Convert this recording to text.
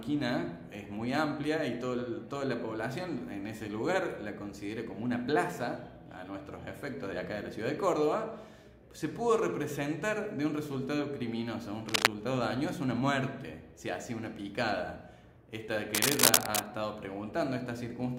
banquina es muy amplia y toda la población en ese lugar la considera como una plaza a nuestros efectos de acá de la ciudad de Córdoba, se pudo representar de un resultado criminoso, un resultado dañoso, una muerte, se hace una picada. Esta querella ha estado preguntando esta circunstancia